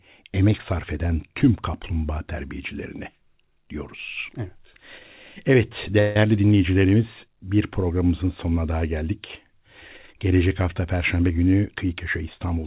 emek sarf eden tüm kaplumbağa terbiyecilerine diyoruz. Evet. Evet değerli dinleyicilerimiz bir programımızın sonuna daha geldik. Gelecek hafta Perşembe günü Kıyı Köşe İstanbul'da